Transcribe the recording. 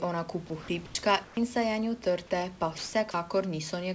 o nakupu hribčka in sajenju trte pa vsekakor niso